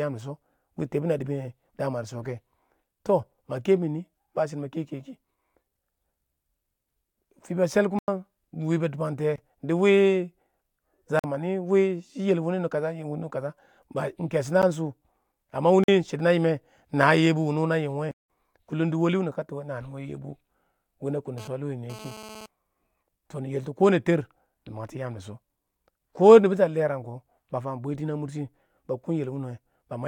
yaam dɪ sho wɪɪn laabon niyɛ a dubini kɪ tɔ ma kɛ mɪ mɪ fina shal dɪ wɪɪn wɪɪn yal kɪngnɛ wumi kasha woni kashe iɪng kasha naan su wuni shuds ma fankuwɪ ma wɪɪn yɛbʊ na fankuwɪ dɪ wali nɪ kattu wa yɛbʊ na kʊn dɪ sha a yiya niyɛ kɪ yɛbʊ dɪ mangtɔ yam dɪ sha kə yamba sha a leran kɪ ma fam fam nɪ dɪɪn a murshi ba kʊn yel wuans